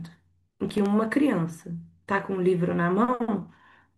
em que uma criança está com o livro na mão,